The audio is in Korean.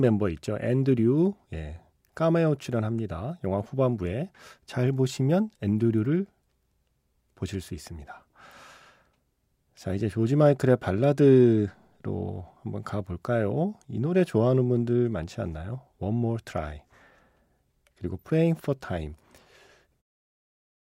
멤버 있죠. 앤드류 예. 까메오 출연합니다. 영화 후반부에 잘 보시면 앤드류를 보실 수 있습니다. 자, 이제 조지 마이클의 발라드로 한번 가볼까요? 이 노래 좋아하는 분들 많지 않나요? One More Try 그리고 Praying for Time 프레잉 포